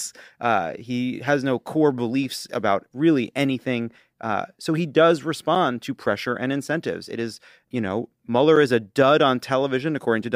Uh, he has no core beliefs about really anything. Uh, so he does respond to pressure and incentives. It is, you know, Mueller is a dud on television, according to